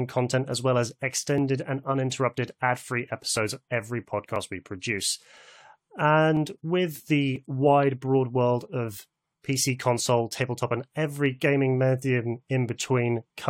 content, as well as extended and uninterrupted ad free episodes of every podcast we produce. And with the wide, broad world of PC, console, tabletop, and every gaming medium in between